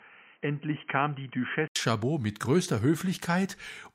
Endlich kam die Duchesse Chabot mit größter Höflichkeit